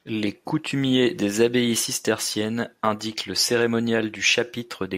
Les coutumiers des abbayes cisterciennes indiquent le cérémonial du chapitre des